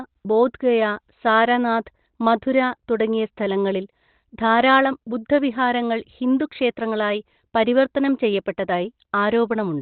ബോധ്ഗയ, സാരനാഥ്, മഥുര തുടങ്ങിയ സ്ഥലങ്ങളിൽ ധാരാളം ബുദ്ധവിഹാരങ്ങൾ ഹിന്ദു ക്ഷേത്രങ്ങളായി പരിവർത്തനം ചെയ്യപ്പെട്ടതായി ആരോപണമുണ്ട്.